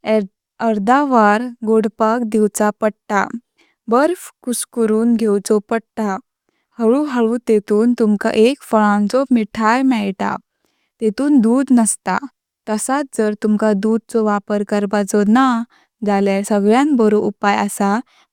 अर्दा वोर गोठपाक दिव्च्या पडता। बर्फ कुस्कुरुन घेव्चो पडता। हलुहलु तेथून तुमका एक फलांचो मिठाय मेळता, तेथून दूध नस्ता। तसच जर तुमका दूध चो वापार करपाचो ना जाल्यार सगळ्यान बरो उपाय असा